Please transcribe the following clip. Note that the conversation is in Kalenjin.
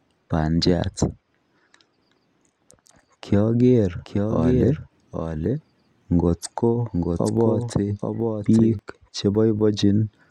pandiat. kioger ole ngotko obote bik cheboiboichin